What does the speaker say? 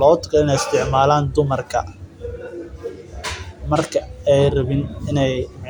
loogu tala galay inaay isticmaala dumarka marki aay rabin